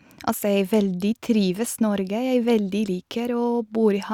Og så jeg veldig trives Norge, jeg veldig liker å bor